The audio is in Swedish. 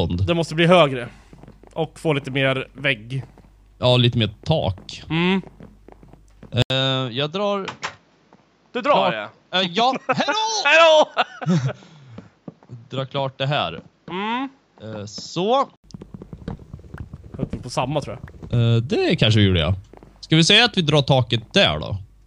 Det måste bli högre. Och få lite mer vägg. Ja, lite mer tak. Mm. Uh, jag drar... Du drar klart... det? Uh, ja, eh, hejdå! hejdå! dra klart det här. Mm. Uh, så. Höll på samma tror jag. Eh, det kanske vi gjorde, ja. Ska vi säga att vi drar taket där då?